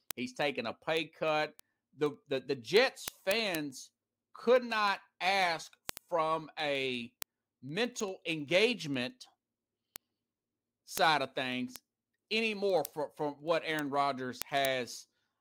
He's taking a pay cut. The, the the Jets fans could not ask from a mental engagement side of things anymore for, from what Aaron Rodgers has